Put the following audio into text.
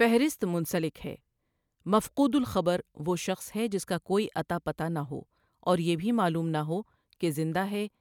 فہرست منسلک ہے مَفْقُودُ الْخبر وہ شخص ہے جس کا کوئی اتا پتا نہ ہو اور یہ بھی معلوم نہ ہو کہ زندہ ہے